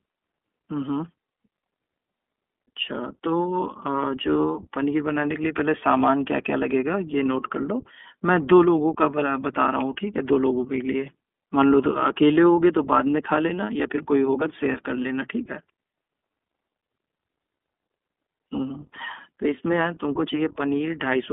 हम्म अच्छा तो अ, जो पनीर बनाने के लिए पहले सामान क्या क्या लगेगा ये नोट कर लो मैं दो लोगों का बना बता रहा हूँ ठीक है दो लोगों के लिए मान लो तो अकेले होगे तो बाद में खा लेना या फिर कोई होगा तो शेयर कर लेना ठीक है हम्म हम्म। तो इसमें यार तुमको चाहिए पनीर ढाई सौ